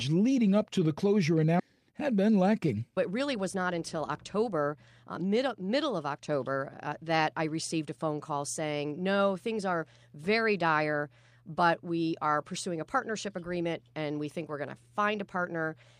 leading up to the closure announcement had been lacking. It really was not until October, uh, mid, middle of October, uh, that I received a phone call saying, no, things are very dire, but we are pursuing a partnership agreement and we think we're going to find a partner